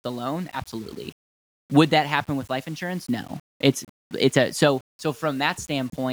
the loan absolutely would that happen with life insurance no it's it's a so so from that standpoint